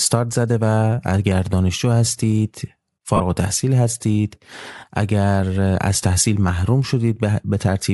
استارت زده و اگر دانشجو هستید فارغ تحصیل هستید اگر از تحصیل محروم شدید به ترتیبی